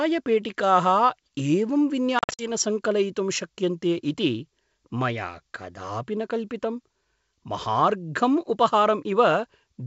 चायपोटिकाः एवं विन्यासेन सङ्कलयितुं शक्यन्ते इति मया कदापि न कल्पितम्। महार्घं उपहारम् इव